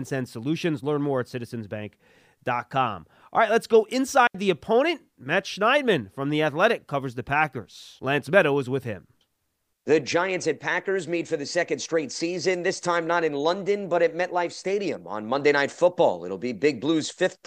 and solutions. Learn more at citizensbank.com. All right, let's go inside the opponent. Matt Schneidman from The Athletic covers the Packers. Lance Medow is with him. The Giants and Packers meet for the second straight season, this time not in London, but at MetLife Stadium on Monday Night Football. It'll be Big Blue's fifth